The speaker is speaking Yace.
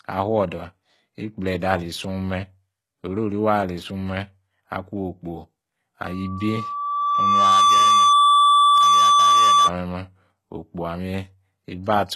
fuodor ikpledei ali suung me, orori waa ali suung me, akung okpo ayibi ommg agaye me, akaah fuodor ame me okpo ame ibaatchung.